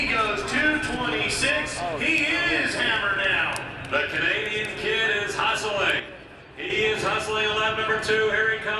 goes 226. He is. The Canadian kid is hustling. He is hustling lap number two. Here he